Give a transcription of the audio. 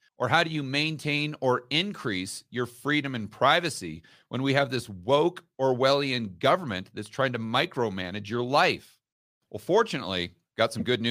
Or how do you maintain or increase your freedom and privacy when we have this woke Orwellian government that's trying to micromanage your life? Well, fortunately, got some good